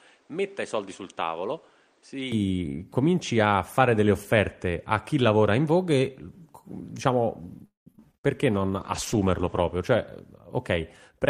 metta i soldi sul tavolo, si cominci a fare delle offerte a chi lavora in Vogue e diciamo perché non assumerlo proprio? Cioè, ok,